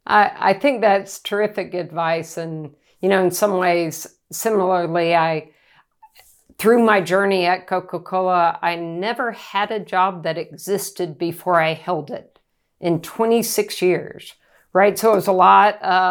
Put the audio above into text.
I, I think that's terrific advice. And, you know, in some ways, similarly, I through my journey at Coca Cola, I never had a job that existed before I held it in 26 years, right? So it was a lot